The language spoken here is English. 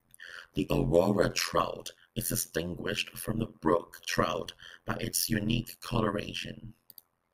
The aurora trout is distinguished from the brook trout by its unique coloration.